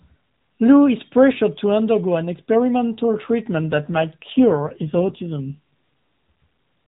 Lou is pressured to undergo an experimental treatment that might "cure" his autism.